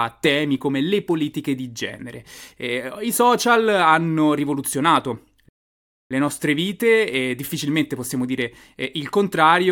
temi come le politiche di genere. Eh, I social hanno rivoluzionato le nostre vite e difficilmente possiamo dire eh, il contrario